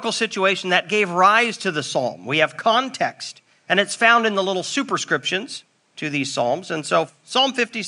situation that gave rise to the psalm. We have context, and it's found in the little superscriptions to these psalms. And so, Psalm